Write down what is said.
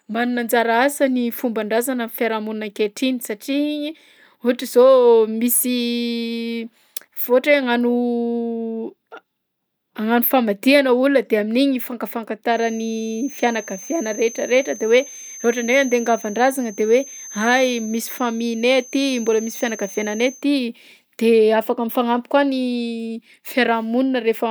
Manana anjara asa ny fomban-drazana amfiarahamonina ankehitriny satria ohatra zao misy f- ohatra hoe hagnano hagnano famadihana olona de amin'igny ifankafankataran'ny fianakaviàna rehetrarehetra de hoe raha ohatra ndray andeha hangavan-drazana de hoe ay! misy famillenay aty! Mbola misy fianakaviànanay aty! De afaka mifagnampy koa ny fiarahamonina rehefa